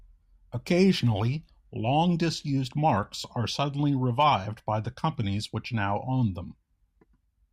Occasionally, long-disused marks are suddenly revived by the companies which now own them.